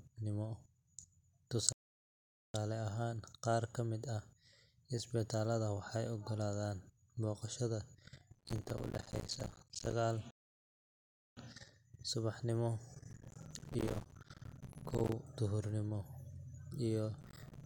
galabnimo. Tusaale ahaan, qaar ka mid ah isbitaalada waxay oggolaadaan booqashada inta u dhaxaysa sagaal subaxnimo ilaa kow duhurnimo, iyo markale